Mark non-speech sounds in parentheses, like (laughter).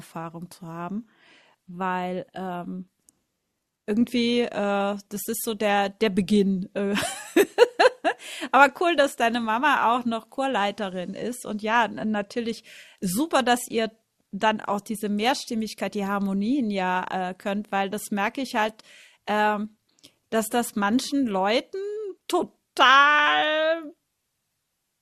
Chorerfahrung zu haben, weil ähm, Irgendwie, äh, das ist so der, der Beginn. äh. (laughs) Aber cool, dass deine Mama auch noch Chorleiterin ist. Und ja, n- natürlich super, dass ihr dann auch diese Mehrstimmigkeit, die Harmonien ja äh, könnt, weil das merke ich halt, ähm, dass das manchen Leuten total